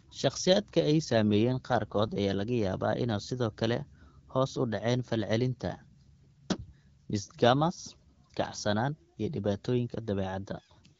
Shakhsiyaadka ay saameeyeen qaarkood ayaa laga yaabaa inay sidoo kale hoos u dhaceen falcelinta (hyporeflexia); nystagmus; kacsanaan; iyo dhibaatooyinka dabeecadda.